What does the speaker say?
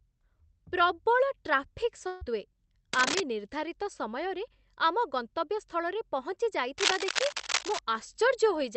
ପ୍ରବଳ ଟ୍ରାଫିକ୍ ସତ୍ତ୍ୱେ, ଆମେ ନିର୍ଦ୍ଧାରିତ ସମୟରେ ଆମ ଗନ୍ତବ୍ୟ ସ୍ଥଳରେ ପହଞ୍ଚିଯାଇଥିବା ଦେଖି ମୁଁ ଆଶ୍ଚର୍ଯ୍ୟ